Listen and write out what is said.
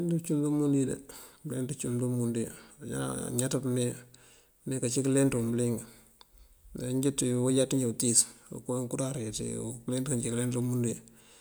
acúum ţí umúndu wí de, mëleenţ acúum ţí umúndu wí, áa añaţ pëme mekací mëleenţwum bëliŋ. Me injí ţí uwejaţ injí utíis kowí kuráarwí ţí këleenţ kancí kaleenţa ţí umúndu wí,